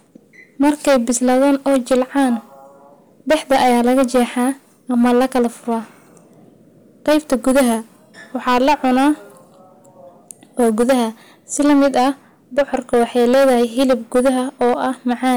Markay ay bisladhan oo jilcaan daxda aya lagajexa ama lakafura qeybta gudhaha waxa lucuna oo gudhaha si lamiid ah bocorka, waxay ladhedhay hilab gudhaha oo macan,